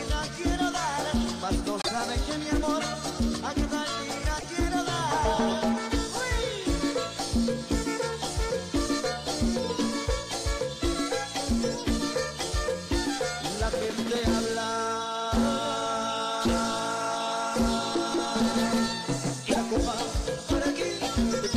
quiero dar, pastor sabe saben que mi amor a Catalina quiero dar. La gente habla y la copa para aquí,